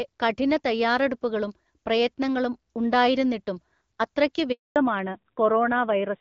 കഠിന തയ്യാറെടുപ്പുകളും പ്രയത്നങ്ങളും ഉണ്ടായിരുന്നിട്ടും അത്രക്കുവേഗമാണ് കൊറോണ വൈറസ്